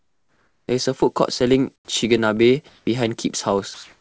there is a food court selling Chigenabe behind Kip's house